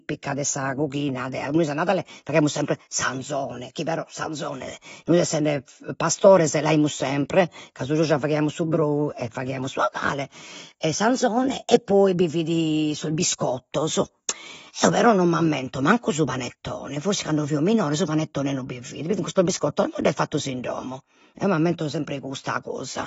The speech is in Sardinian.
tipica de coghina de, nois a Nadale faghiamus sempre s'anzone, chi però s'anzone, nois essende pastores l'aimus sempre ca su giogia faghiamus su brou, e faghiamus su 'odale, e s'anzone, e poi bi fit sos biscottos eo però non m'ammento mancu su panettone, forsis cando fio minore su panettone non bi fit, bi fin custos biscottos moddes fattos in domo, eo m'ammento sempre custa cosa,